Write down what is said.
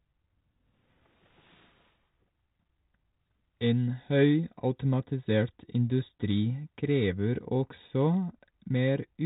En høyautomatisert industri krever også mer